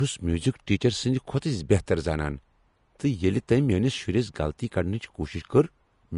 چھس میوزک ٹیچرٕ سٕند کھۄتہٕ بہتر زانان تہٕ ییٚلہ تٔمۍ میٲنس شُرس غلطی کڈنٕچ کوشش کٔر